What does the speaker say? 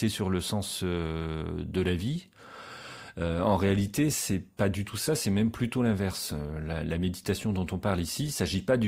sur le sens euh, de la vie, euh, en réalité, c'est pas du tout ça, c'est même plutôt l'inverse. Euh, la, méditation dont on parle ici, il s'agit pas d'une